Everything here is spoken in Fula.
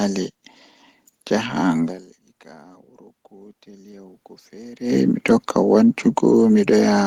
Hobby am ko waɗi to ñaawo, sabu mi yiɗi wonde e yimɓe kadi waɗde jaangol. Mi ngoni fiɗɗinde sabu